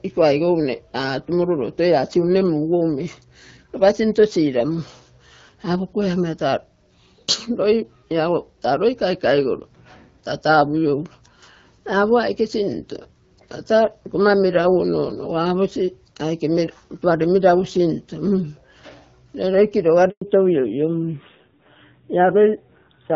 Iko aigau nne atumio loo toi assign nne mugou mei. Lapa sinto siramulo apoguo ia am taa loi taa lor kaikai koro taa tapuu ioulo. Apo aike sinto, taa nkonma meragu ono onogo apo e aike meragu tuare meragu sinto mm nne loi kilogarei tou ioiomuina, ia loi taa